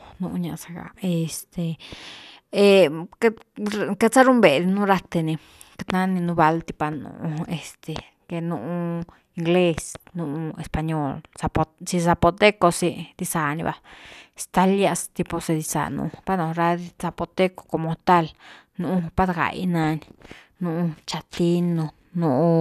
nia zacka, este queity-queity za runbe di un rathe ni, queity nandi nú valty pani nú este, que nú ingles, nú español, zapo zii zapoteco zy, diza ni va stalias tipo de diza nú, bueno ra zapoteco como tal, nú pat gai nani, nú chapino, nú